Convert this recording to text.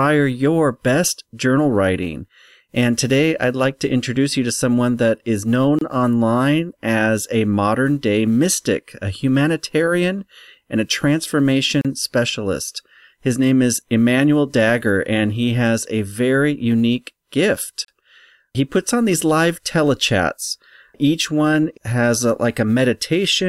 your best journal writing. And today I'd like to introduce you to someone that is known online as a modern day mystic, a humanitarian, and a transformation specialist. His name is Emmanuel Dagher, and he has a very unique gift. He puts on these live telechats each one has a, like a meditation